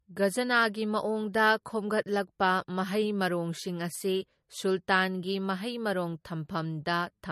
ꯘꯖꯅꯥꯒꯤ ꯃꯑꯣꯡꯗ ꯈꯣꯝꯒꯠꯂꯛꯄ ꯃꯍꯩ ꯃꯔꯣꯡꯁꯤꯡ ꯑꯗꯨ ꯁꯨꯂꯇꯥꯟꯒꯤ ꯃꯍꯩ ꯃꯔꯣꯡ ꯊꯝꯐꯝꯗ